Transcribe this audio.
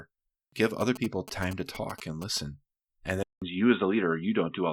give other people time to talk and listen. And that means you, as a leader, you don't do all